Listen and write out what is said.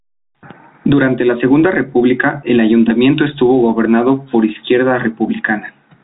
Durante la Segunda República el Ayuntamiento estuvo gobernado por Izquierda Republicana.